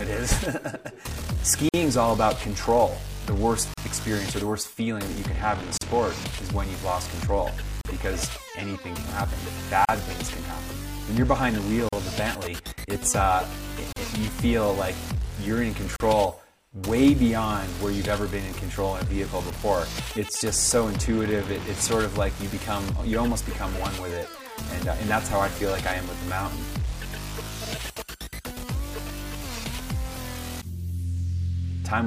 is. Skiing's all about control. The worst experience or the worst feeling that you can have in the sport is when you've lost control because anything can happen. Bad things can happen. When you're behind the wheel of a Bentley, it's uh, you feel like you're in control way beyond where you've ever been in control in a vehicle before. It's just so intuitive. It, it's sort of like you become, you almost become one with it, and uh, and that's how I feel like I am with the mountain. time